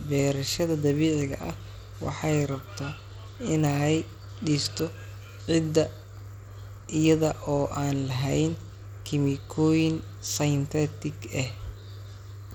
Beerashada dabiiciga ah waxay rabta inay dhisto ciidda iyada oo aan lahayn kiimikooyin synthetic ah.